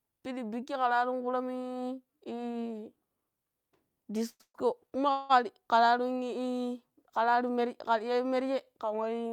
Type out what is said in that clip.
pidi biki kir aron ƙuram i-i- disko kuma ƙira aron-i-i-kara ron kira iya yun merje ƙan wari